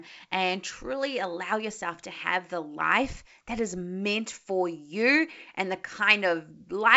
and truly allow yourself to have the life that is meant for you and the kind of life